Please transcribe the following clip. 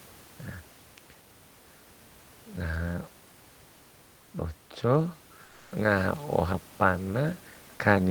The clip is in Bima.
ngaha doco ngaha oha pana kani